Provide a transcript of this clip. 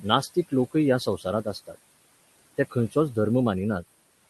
नास्तीक लोकय ह्या संवसारांत आसतात. ते खंयचोच धर्म मानिनात,